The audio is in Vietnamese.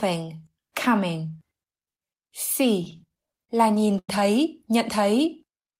coming. See là nhìn thấy, nhận thấy.